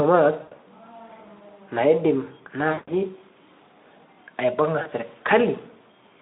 ecommerce naidim nai aibunga serkali